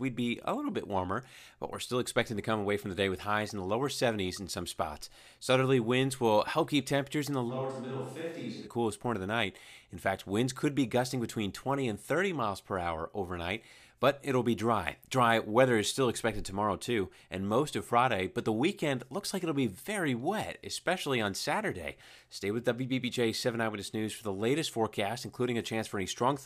we'd be a little bit warmer, but we're still expecting to come away from the day with highs in the lower 70s in some spots. Southerly winds will help keep temperatures in the lower to middle 50s at the coolest point of the night. In fact, winds could be gusting between 20 and 30 miles per hour overnight, but it'll be dry. Dry weather is still expected tomorrow, too, and most of Friday, but the weekend looks like it'll be very wet, especially especially on Saturday. Stay with WBBJ 7 Eyewitness News for the latest forecast, including a chance for any strong